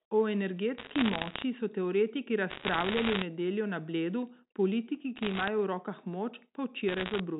O energetski moči so teoretiki razpravljali v nedeljo na Bledu, politiki, ki imajo v rokah moč, pa včeraj v